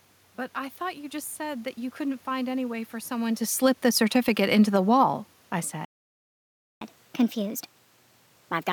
but I thought you just said that you couldn't find any way for someone to slip the certificate into the wall, I said, confused. I've got